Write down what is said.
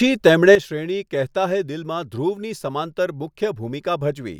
તેમણે શ્રેણી 'કેહતા હૈ દિલ' માં ધ્રુવની સમાંતર મુખ્ય ભૂમિકા ભજવી.